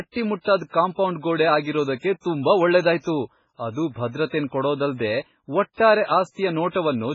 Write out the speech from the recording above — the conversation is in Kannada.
ಗಟ್ಟಿಮುಟ್ಟಾದ್ ಕಾಂಪೌಂಡ್ ಗೋಡೆ ಆಗಿರೋದಕ್ಕೆ ತುಂಬಾ ಒಳ್ಳೆದಾಯ್ತು, ಅದು ಭದ್ರತೆನ್ ಕೊಡೊದಲ್ದೆ ಒಟ್ಟಾರೆ ಆಸ್ತಿಯ ನೋಟವನ್ನು